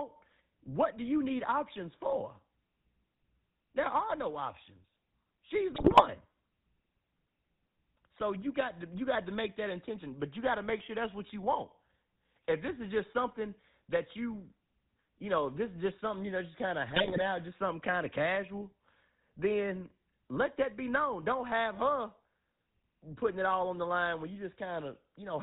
what do you need options for? There are no options. She's the one. So you got to, you got to make that intention, but you got to make sure that's what you want. If this is just something that you you know, this is just something, you know, just kind of hanging out, just something kind of casual, then let that be known. Don't have her putting it all on the line when you just kind of, you know,